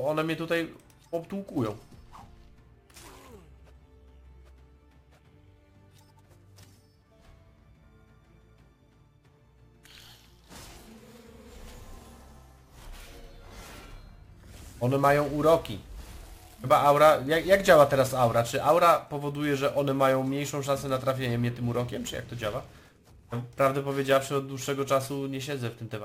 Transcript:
one mnie tutaj obtłukują. One mają uroki. Chyba aura... Jak, jak, działa teraz aura? Czy aura powoduje, że one mają mniejszą szansę na trafienie mnie tym urokiem? Czy jak to działa? Prawdę powiedziawszy, od dłuższego czasu nie siedzę w tym